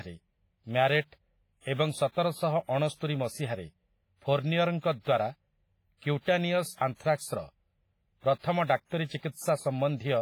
married ଏବଂ ସତରଶହ ଅଣସ୍ତୁରି ମସିହାରେ ଫୋର୍ନିଅର୍‍ଙ୍କ ଦ୍ୱାରା କ୍ୟୁଟାନିୟସ୍ ଆନ୍ଥ୍ରାକ୍ସର ପ୍ରଥମ ଡାକ୍ତରୀ ଚିକିତ୍ସା ସମ୍ବନ୍ଧୀୟ